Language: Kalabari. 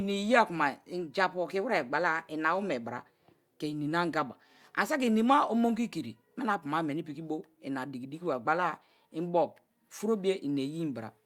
ini iyiya kuma injapu okiwe̱re̱ gbala ina-awome bo̱ra te̱ inina-angaba anisaki ini ma omongikiri mina-apuma me̱ni̱ piki bo̱ ina dikidiki ba gbala inbo̱ furo bio ina iyi bara